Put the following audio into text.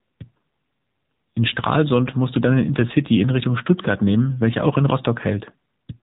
In Stralsund musst du dann den Intercity in Richtung Stuttgart nehmen, welcher auch in Rostock hält.